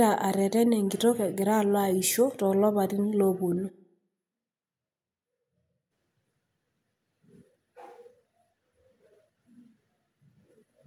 arreren enkitok egira alo aisho too lapaitin ooponu.